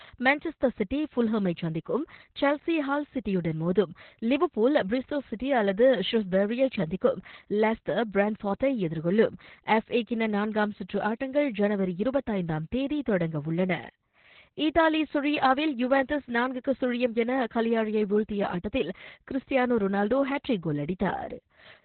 Manchester city ஃபுல்ஹமை சந்திக்கும் Chelsea hall சிட்டியுடன் மோதும் Liverpool Bristol city அல்லது ஷ்ரஸ்பெரியை சந்திக்கும் லெஸ்தர் பிரான்ஃபார்ட்டை எதிர்கொள்ளும் எஃப்ஏக்கின நான்காம் சுற்று ஆட்டங்கள் ஜனவரி இருபத்தைந்தாம் தேதி தொடங்க உள்ளன இத்தாலி சுரியாவில் யுவேந்தஸ் நான்குக்கு சுழியம் என கலியாரியை வீழ்த்திய ஆட்டத்தில் கிறிஸ்டியானோ ரொனால்டோ ஹேட்ரிக் கோல் அடித்தார்